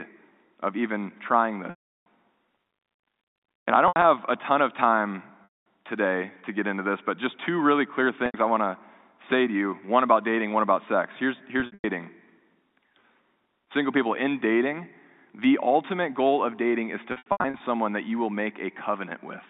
of even trying this. And I don't have a ton of time today to get into this, but just two really clear things I want to say to you one about dating, one about sex. Here's, here's dating. Single people, in dating, the ultimate goal of dating is to find someone that you will make a covenant with,